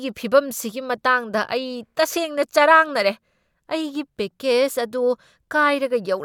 ꯐꯤꯚꯝꯁꯤꯒꯤ ꯃꯇꯥꯡꯗ ꯑꯩ ꯇꯁꯦꯡꯅ ꯆꯔꯥꯡꯅꯔꯦ꯫ ꯑꯩꯒꯤ ꯄꯦꯛꯀꯦꯖ ꯑꯗꯨ ꯀꯥꯢꯔꯒ